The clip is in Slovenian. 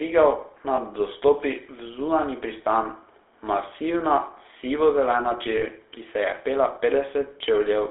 dvigal nad dostopi v zunanji pristan, masivna sivo zelena čer, ki se je pela petdeset čevljev